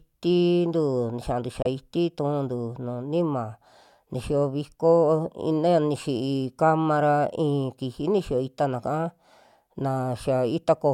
iitintu nixiantu xaa iti tu'untu nuju nima, nixiyo viko ina nixii kama ra i'in kixi nixiyo itana'ka naxa ita